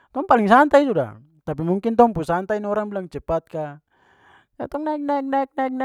Tong paling santai sudah. Tapi mungkin tong pu santai ni orang bilang cepat ka. Tong naik naik naik naik naik